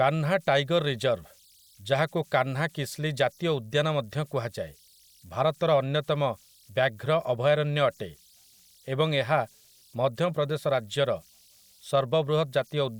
Kanha tiger reserve, ଯାହାକୁ କାହ୍ନାକିସ୍ଲି ଜାତୀୟ ଉଦ୍ୟାନ ମଧ୍ୟ କୁହାଯାଏ, ଭାରତର ଅନ୍ୟତମ ବ୍ୟାଘ୍ର ଅଭୟାରଣ୍ୟ ଅଟେ ଏବଂ ଏହା ମଧ୍ୟପ୍ରଦେଶ ରାଜ୍ୟର ସର୍ବବୃହତ ଜାତୀୟ